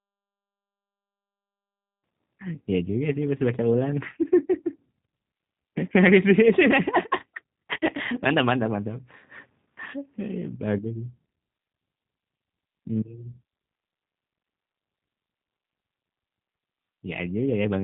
ya juga sih pas baca ulang. Mantap, mantap, mantap. Eh, Bagus. Hmm. Ya juga ya,